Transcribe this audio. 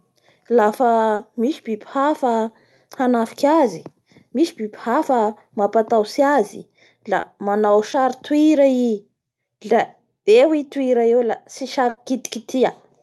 Lafa misy biby hafa hanafiky azy, misy biby haf mamapataotsy azy la manao sary toira i la eo i toira eo la tsy saky kitikitia,